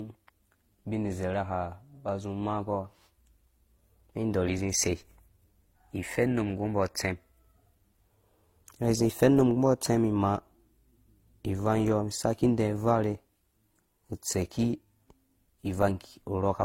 ubin izerhe ha ba zĩ maa kpɔ mɛn dɔri zĩ sei ifɛnnum nggu mbɔ tsem imaa zĩ fɛnnum nggu mbo tsem imaa ivang gɔ mi saki dɛɛ varhe tseki ivangɔrɔ